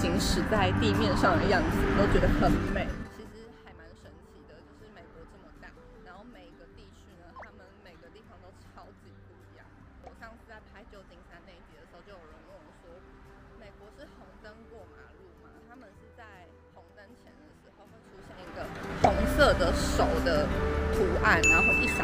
行驶在地面上的样子都觉得很美。其实还蛮神奇的，就是美国这么大，然后每一个地区呢，他们每个地方都超级不一样。我上次在拍旧金山那一集的时候，就有人问我说：“美国是红灯过马路吗？”他们是在红灯前的时候会出现一个红色的手的图案，然后一闪